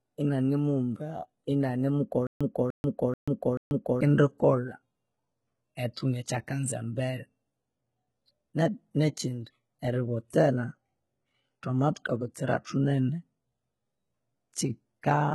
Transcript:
inanimuba inanimukolha ebyakindikolha erithunga ekyakanza embere, nekyindi eribotsera thwamabya thukabotsera thunene kyika